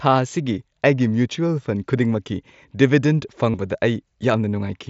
ꯊꯥ ꯑꯁꯤꯒꯤ ꯑꯩꯒꯤ ꯃ꯭ꯌꯨꯆꯨꯑꯜ ꯐꯟꯗ ꯈꯨꯗꯤꯡꯃꯛꯀꯤ ꯗꯤꯚꯤꯗꯦꯟꯗ ꯐꯪꯕꯗ ꯑꯩ ꯌꯥꯝꯅ ꯅꯨꯡꯉꯥꯏꯈꯤ꯫